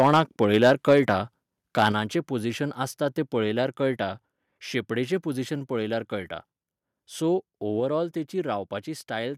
तोंडाक पळयल्यार कळटा, कानाचें पोजिशन आसता तें पळयल्यार कळटा, शेपडेचें पोजिशन पळयल्यार कळटा. सो, ओवराॅल तेची रावपाची स्टायल